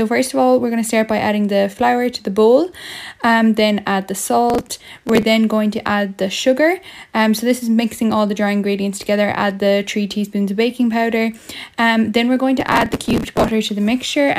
first of all, we're going to start by adding the flour to the bowl, um, then add the salt. We're then going to add the sugar. Um, so this is mixing all the dry ingredients together, add the three teaspoons of baking powder. Um, then we're going to add the cubed butter to the mixture